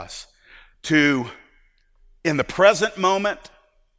us to, in the present moment